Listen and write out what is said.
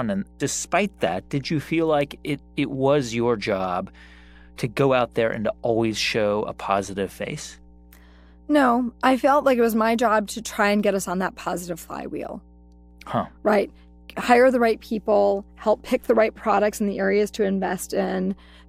And despite that, did you feel like it, it was your job to go out there and to always show a positive face? No, I felt like it was my job to try and get us on that positive flywheel. Huh. Right. Hire the right people, help pick the right products and the areas to invest in,